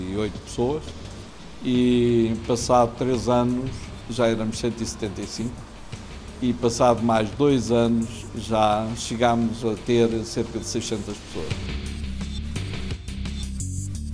pessoas, e passado três anos já éramos 175 e passado mais dois anos já chegámos a ter cerca de 600 pessoas.